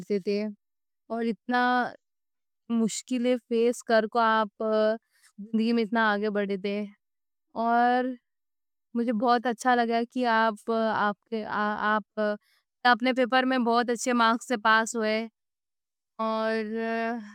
کرتے تھے۔ اور اتنی مشکلے فیس کرکو آپ زندگی میں اتنا آگے۔ بڑھے تھے اور مجھے بہت اچھا لگا کہ آپ۔ اپنے پیپر میں بہت اچھے مارکس سے پاس ہوئے اور۔